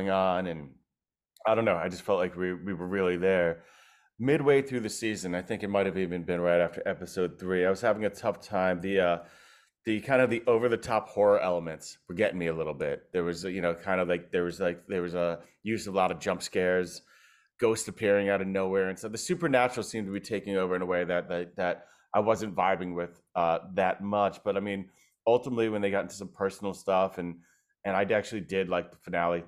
on and I don't know. I just felt like we we were really there. Midway through the season, I think it might have even been right after episode three. I was having a tough time. The uh the kind of the over the top horror elements were getting me a little bit. There was, you know, kind of like there was like there was a use of a lot of jump scares, ghosts appearing out of nowhere, and so the supernatural seemed to be taking over in a way that that, that I wasn't vibing with uh, that much. But I mean, ultimately, when they got into some personal stuff and and I actually did like the finale.